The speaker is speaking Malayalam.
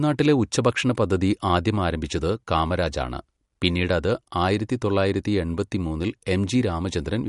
തമിഴ്നാട്ടിലെ ഉച്ചഭക്ഷണ പദ്ധതി ആദ്യം ആരംഭിച്ചത് കാമരാജാണ്, പിന്നീട് അത് ആയിരത്തി തൊള്ളായിരത്തി എൺപത്തിമൂന്നിൽ എംജി രാമചന്ദ്രൻ